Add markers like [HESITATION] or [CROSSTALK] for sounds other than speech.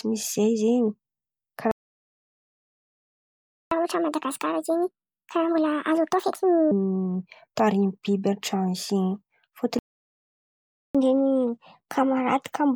misy zahay zen̈y karà ôhatra a Madagasikara zen̈y kàra mbola azo atao feky [HESITATION] mitarimy biby an-tran̈o zen̈y, fôtony zen̈y kamarady kà